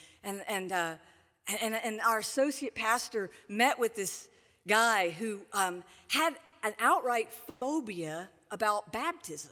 and, and, uh, and, and our associate pastor met with this guy who um, had an outright phobia about baptism.